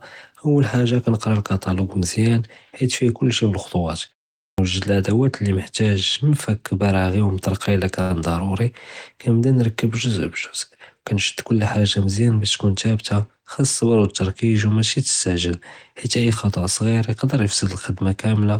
אוּל חַאגַ'ה קַנְקְרָא הַקְּטָאלוֹג מְזְיָאן חִית פִיה כֻּלְשִי בְּחֻטְוֹת, קַנוֹד הַאדוֹת לִי מְחְתָאג מַפַּק בְּרַאגִ' וּמִטְרַקָּה אִלַא קַאן דַּרּוּרִי קַנְבְּדָא נַרְקְבּ גְּזְء בִּגְזְء, קַנְשְד כֻּל חַאגַ'ה מְזְיָאן בַּאש תְּכוֹן תַּאבְתָּה חַסְס תַרְקִיז וּמַאשִי תִסְתַעְגֵ'ל חִית אַיֶה חְטָא סְגִ'יר קַאדֵר יְפַסֶד הַחְדְמָה כַּמְלָה